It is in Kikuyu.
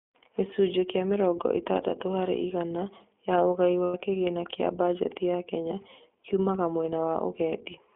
gĩcunjĩ kia mĩrongo itandatu harĩ igana ya ũgai kĩgĩna gĩa mbajeti ya Kenya, kiumaga mwena wa ũgendi